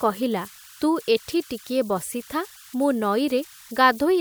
କହିଲା, ତୁ ଏଠି ଟିକିଏ ବସିଥା, ମୁଁ ନଈରେ ଗାଧୋଇ